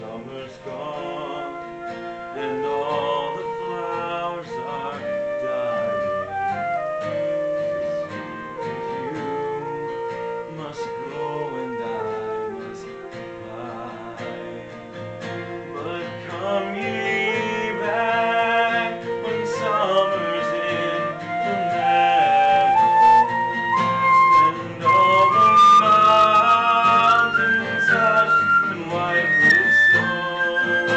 summer's gone.